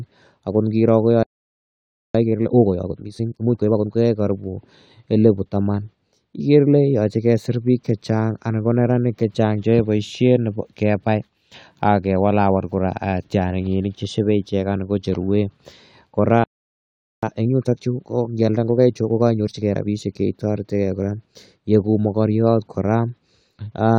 Akot ngiro koya ikere ile oo koya missing'. Imuch koip akot ngokaik karipu elipu taman. Ikere ile yache kesir pik che chang' anan ko neranik che chang' che yae poishet kepai ak kewalawal tiang'inik che shepe ichek anan ko che ruen. Kora eng' yutayu ngi alde ngokaichu ko kainyoru rapishek che itaretegei kora, ieku makariat kora.